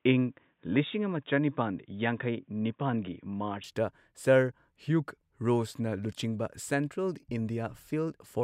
ꯏꯪ ꯂꯤꯁꯤꯡ ꯑꯃ ꯆꯅꯤꯄꯥꯟ ꯌꯥꯡꯈꯩ ꯅꯤꯄꯥꯟꯒꯤ ꯃꯥꯔꯆꯇ ꯁꯔ ꯍ꯭ꯌꯨꯒ ꯔꯣꯁꯅ ꯂꯨꯆꯤꯡꯕ ꯁꯦꯟꯇ꯭ꯔꯦꯜ ꯏꯟꯗꯤꯌꯥ ꯐꯤꯜꯗ